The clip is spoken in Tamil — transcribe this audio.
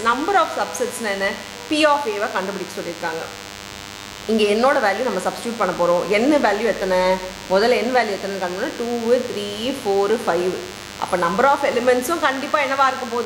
நம்பர் ஆஃப் சப்செட்ஸ்னு என்ன பி ஆஃப் ஏவை கண்டுபிடிக்க சொல்லியிருக்காங்க இங்கே என்னோட வேல்யூ நம்ம சப்ஸ்டியூட் பண்ண போகிறோம் என்ன வேல்யூ எத்தனை முதல்ல என் வேல்யூ எத்தனைன்னு கண்டுபிடினா டூ த்ரீ ஃபோரு ஃபைவ் அப்போ நம்பர் ஆஃப் எலிமெண்ட்ஸும் கண்டிப்பாக என்னவாக இருக்க